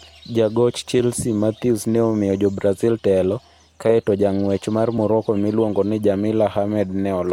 Jagoch Chelsea Mathius ne omiyo Jo - Brazil telo, kae to jang'wech mar Monaco miluongo ni Jamila Hamed ne